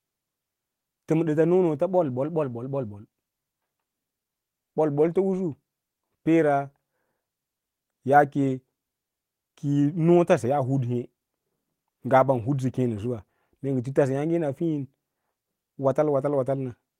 tə madəta noo noota ɓol-ɓol-ɓol-ɓol-ɓol-ɓol ɓol-botto ꞌusu peera yaake ki yi noo tase a hnd hẽ, ngaa ban hndsə keẽno suwa, mee ngə tí’ tasyǎǎgen a fiin watal, watal, watal nə